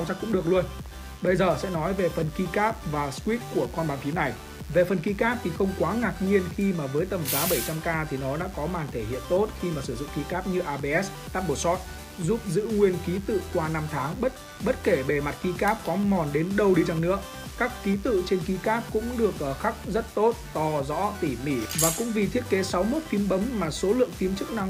chắc cũng được luôn. Bây giờ sẽ nói về phần keycap và switch của con bàn phím này. Về phần keycap thì không quá ngạc nhiên khi mà với tầm giá 700k thì nó đã có màn thể hiện tốt khi mà sử dụng keycap như ABS, Double Shot giúp giữ nguyên ký tự qua năm tháng bất bất kể bề mặt ký cáp có mòn đến đâu đi chăng nữa. Các ký tự trên ký cáp cũng được ờ, khắc rất tốt, to, rõ, tỉ mỉ và cũng vì thiết kế 61 phím bấm mà số lượng phím chức năng